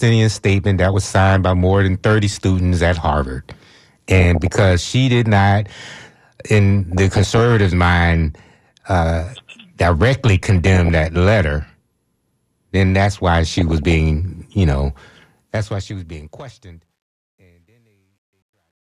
statement that was signed by more than 30 students at Harvard. And because she did not in the conservatives' mind, uh, directly condemned that letter, then that's why she was being, you know, that's why she was being questioned. And then they, they tried to